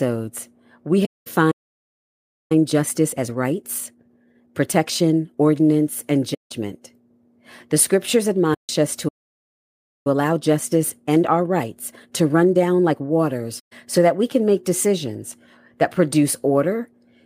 episodes, we defined justice as rights, protection, ordinance, and judgment. The scriptures admonish us to allow justice and our rights to run down like waters so that we can make decisions that produce order